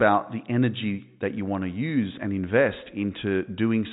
about the energy that you want to use and invest into doing